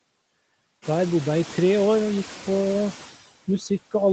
Der bodde jeg i tre år og gikk på musikk og